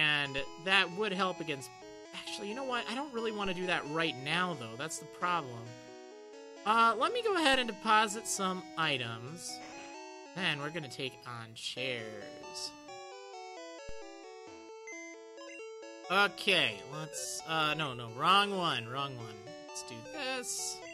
and that would help against... Actually, you know what? I don't really want to do that right now, though. That's the problem. Uh, let me go ahead and deposit some items. Then we're going to take on chairs. Okay, let's, uh, no, no, wrong one, wrong one. Let's do this.